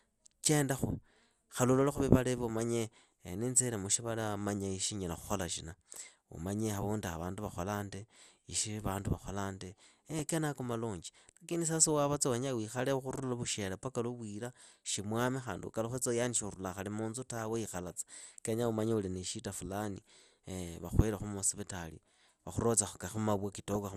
Chendakhu. khali ulolekhu vivalaivi umanye niinzile mushivala manya ishi nanyala khola shina. umanye havunduaha vandu vakholaa ndi. ishi vandu vakhola ndi, kenako malunji. Lakini sasa waavatsa wenya wiikhale khurula lwa vushere paka lwa vira. shimwame yani shuurulaa munzu tawe wahikhalatsa, kenya umanye uliniishita fulani, vakhuhilelhu muusivitari vakhurotsekhu mawa